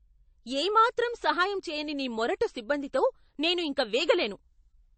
ఏ మాత్రం సహాయం చెయ్యని మీ మొరటు సిబ్బందితో నేను ఇంక వేగలేను.